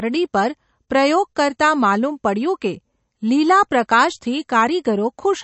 શારડી પર, પ્રયોગ કરતાં માલૂમ પડયું કે, લીલા પ્રકાશથી કારિગરો ખુશ